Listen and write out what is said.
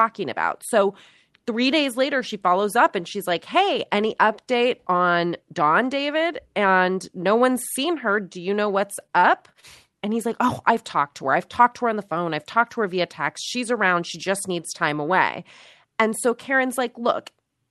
talking about? So three days later, she follows up and she's like, Hey, any update on Dawn David? And no one's seen her. Do you know what's up? And he's like, Oh, I've talked to her. I've talked to her on the phone. I've talked to her via text. She's around. She just needs time away. And so Karen's like, Look,